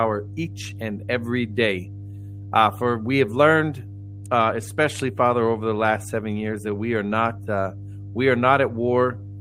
power each and every day. Uh, for we have learned, uh, especially Father, over the last seven years, that we are not uh, we are not at war